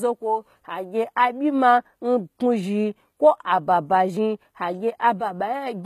zhoko agyi abyi kuzhi kuvo aba ba zhi kwo aba ba zhi agye aba ba yan